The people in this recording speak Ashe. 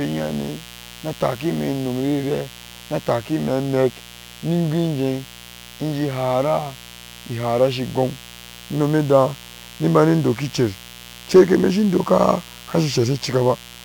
enyye hane na takkime inom rire na takki me amak nin goijie inji hara ihara shigon nomedahn ni bani dokkicer cerkeme shindoka ashicer shi cikkaba